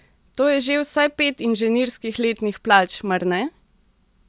To je že vsaj pet inženirskih letnih plač, mar ne?